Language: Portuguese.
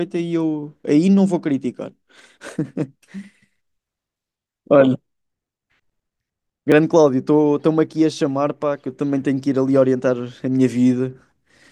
feita e eu aí não vou criticar. Olha, grande Cláudio, estou-me aqui a chamar, pá, que eu também tenho que ir ali orientar a minha vida.